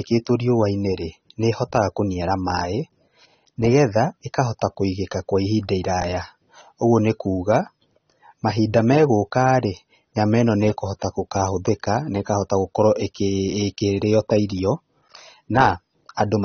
yanĩkĩtwo rĩua-inĩ rĩ, nĩ ĩhotaga kũniara maĩ, nĩgetha, ĩkahota kũigĩka kwa ihinda iraya. Ũguo nĩ kuuga, mahinda megũka rĩ, nyama ĩno nĩ ĩkũhota gũkahũthĩka, na ĩkahota gũkorwo ĩkĩrĩo ta irio, na, andũ